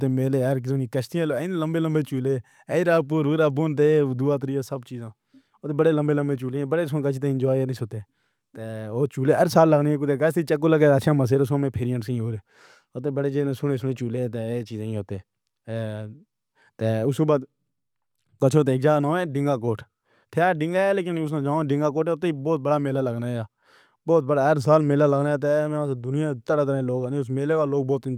میلے کشتیاں لمبیاں لمبیاں چولھے، رادھاپور، رادھا دوار سب چیزیں تے وڈے لمبے لمبے وڈے انجوائے اُتّے تے چولھے ہر سال لگݨ لگے۔ اچھا شام ہُندے ہی وڈے سنے چولھے چیزیں اُتّے تاں اُس وقت تاں اک جھاڑ نہ ڈنگا کوٹ یا ڈنگا اے۔ لیکن کیا ہووے ڈنگا کوٹ بہت وڈا میلہ لگݨ یا بہت وڈا ہر سال میلہ لگݨ دنیا دے لوگ اُس میلے دے لوگ بہت